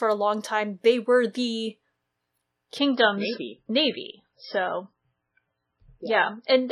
for a long time, they were the kingdom's navy. navy. So, yeah. yeah. And